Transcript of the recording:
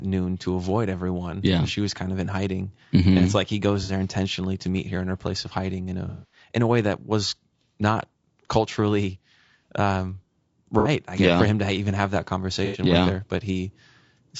noon to avoid everyone. Yeah, she was kind of in hiding, mm-hmm. and it's like he goes there intentionally to meet her in her place of hiding in a in a way that was not culturally um, right. I guess yeah. for him to even have that conversation yeah. with her, but he